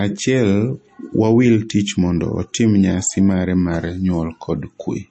achiel wawil tich mondo otim nyasi mare mar nyuol kod kwe